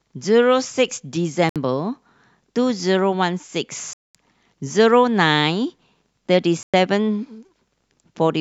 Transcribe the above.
zero six December two zero one six zero nine third seven forty